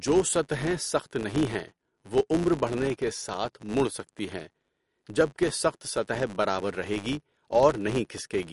جو سطحیں سخت نہیں ہیں وہ عمر بڑھنے کے ساتھ مڑ سکتی ہیں جبکہ سخت سطح برابر رہے گی اور نہیں کھسکے